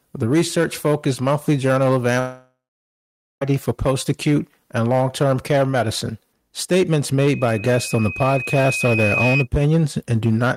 the research focused monthly journal of AMDA, for Post Acute and Long Term Care Medicine. Statements made by guests on the podcast are their own opinions and do not